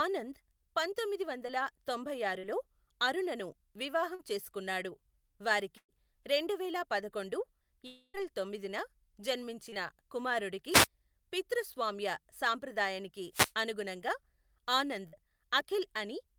ఆనంద్ పంతొమ్మిది వందల తొంభై ఆరులో అరుణను వివాహం చేసుకున్నాడు, వారికి రెండువేల పదకొండు ఏప్రిల్ తొమ్మిదిన జన్మించిన కుమారుడికి పితృస్వామ్య సాంప్రదాయానికి అనుగుణంగా ఆనంద్ అఖిల్ అని